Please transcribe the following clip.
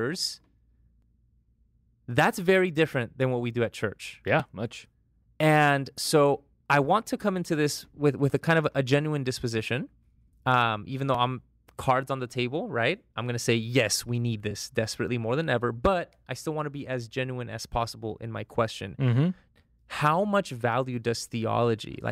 years that's very different than what we do at church. Yeah, much. And so I want to come into this with with a kind of a genuine disposition, um, even though I'm cards on the table, right? I'm gonna say yes, we need this desperately more than ever, but I still want to be as genuine as possible in my question. Mm-hmm. How much value does theology,